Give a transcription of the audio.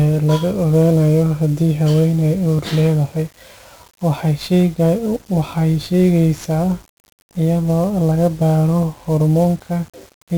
ee lagu ogaanayo haddii haweeney uur leedahay. Waxay shaqeysaa iyadoo laga baaro hormoonka